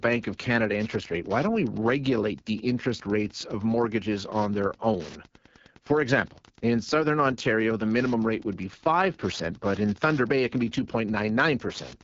Bank of Canada interest rate, why don't we regulate the interest rates of mortgages on their own? For example, in southern Ontario, the minimum rate would be 5%, but in Thunder Bay, it can be 2.99%. And